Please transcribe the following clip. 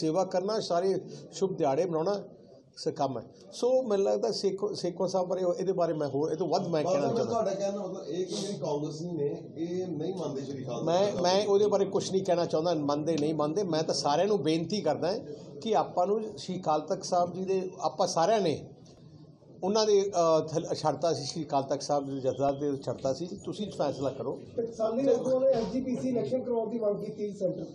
ਸੇਵਾ ਕਰਨਾ ਸਾਰੇ ਸ਼ੁਭ ਦਿਹਾੜੇ ਬਣਾਉਣਾ ਕੰਮ ਹੈ ਸੋ ਮੈਨੂੰ ਲੱਗਦਾ ਸੇਖੋ ਸੇਖੋ ਸਾਹਿਬ ਬਾਰੇ ਇਹਦੇ ਬਾਰੇ ਮੈਂ ਹੋਰ ਇਹ ਤੋਂ ਵੱਧ ਮੈਂ ਕਹਿਣਾ ਚਾਹੁੰਦਾ ਤੁਹਾਡਾ ਕਹਿਣ ਦਾ ਮਤਲਬ ਇਹ ਕਿ ਜਿਹੜੀ ਕਾਂਗਰਸੀ ਨੇ ਇਹ ਨਹੀਂ ਮੰਨਦੇ ਸ਼੍ਰੀ ਖਾਲਸਾ ਮੈਂ ਮੈਂ ਉਹਦੇ ਬਾਰੇ ਕੁਝ ਨਹੀਂ ਕਹਿਣਾ ਚਾਹੁੰਦਾ ਮੰਨਦੇ ਨਹੀਂ ਮੰਨਦੇ ਮੈਂ ਤਾਂ ਸਾਰਿਆਂ ਨੂੰ ਬੇਨਤੀ ਕਰਦਾ ਕਿ ਆਪਾਂ ਨੂੰ ਸ਼੍ਰੀ ਕਾਲ ਸਾਹਿਬ ਜੀ ਦੇ ਆਪਾਂ ਸਾਰਿਆਂ ਨੇ ਉਹਨਾਂ ਦੇ ਸ਼ਰਤਾਂ ਸੀ ਸ਼੍ਰੀ ਅਕਾਲ ਤਖਤ ਸਾਹਿਬ ਦੇ ਜਥੇਦਾਰ ਦੇ ਸ਼ਰਤਾਂ ਸੀ ਤੁਸੀਂ ਫੈਸਲਾ ਕਰੋ ਟਕਸਾਲੀ ਲੱਗੂ ਨੇ ਐਸਜੀਪੀਸੀ ਇਲੈਕਸ਼ਨ ਕਰਾਉਣ ਦੀ ਮੰਗ ਕੀਤੀ ਸੈਂਟਰ